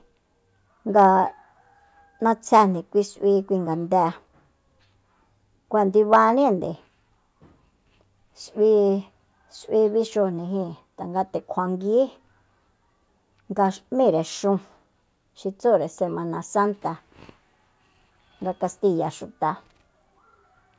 nga n'atsjéjni kui s'ui kui ngandée ku ja ndibaninde s'ui- s'ui bixúujni jin tanga nde kjua nguí nga m'íre xun xi tsure semanasanta nga kastiya xuta